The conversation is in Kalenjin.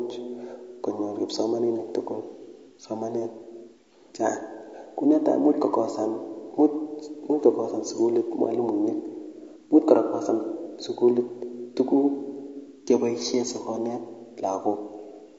konyor kipsomaninik tugul somanet chang konetai imuch kokosan sigulit mwalimuinik, imuch kora kokosan sugulit tuguk cheboisien sikonet lagok,